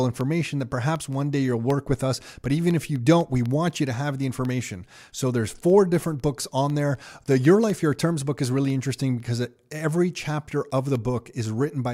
information that perhaps one day you'll work with us. But even if you don't, we want you to have the information. So there's four different books on there. The Your Life, Your Terms book is really interesting because every chapter of the book is written by